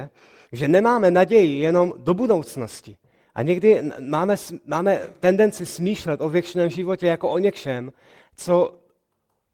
že nemáme naději jenom do budoucnosti. A někdy máme, máme tendenci smýšlet o věčném životě jako o něčem, co